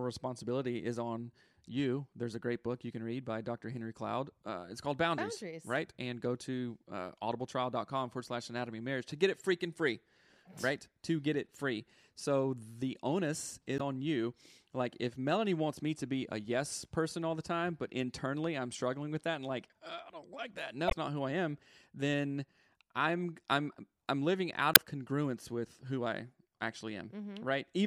responsibility is on you. There's a great book you can read by Dr. Henry Cloud. Uh, it's called Boundaries, Boundaries, right? And go to uh, audibletrial.com forward slash anatomy marriage to get it freaking free, right? to get it free. So the onus is on you. Like, if Melanie wants me to be a yes person all the time, but internally I'm struggling with that and like, uh, I don't like that. No, not who I am. Then I'm, I'm, I'm living out of congruence with who I actually am, mm-hmm. right? Even